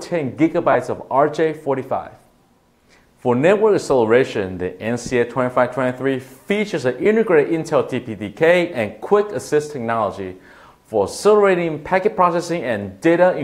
10 gigabytes of RJ45. For network acceleration, the NCA2523 features an integrated Intel DPDK and Quick Assist technology for accelerating packet processing and data